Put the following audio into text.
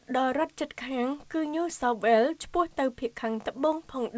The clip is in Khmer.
ដល់រដ្ឋជិតខាងគឺ New South Wales ឆ្ពោះទៅភាគខាងត្បូងផង